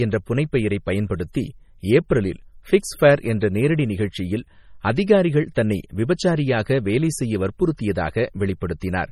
என்ற புனைப்பெயரைப் பயன்படுத்தி, ஏப்ரலில் 'ஃபிக்ஸ் ஃபேர்' என்ற நேரடி நிகழ்ச்சியில், அதிகாரிகள் தன்னை விபச்சாரியாக வேலை செய்ய வற்புறுத்தியதாக வெளிப்படுத்தினார்.